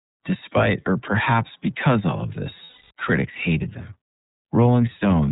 Despite, or perhaps because all of this, critics hated them. Rolling Stone